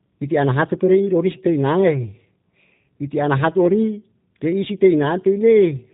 ite ana hatu pure'i rou res te inae iti ana hatu ori re'i site ina am peile